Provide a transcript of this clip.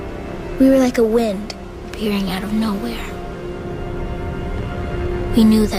We were like a wind appearing out of nowhere. We knew that